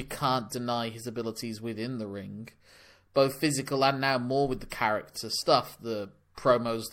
can't deny his abilities within the ring, both physical and now more with the character stuff. The promos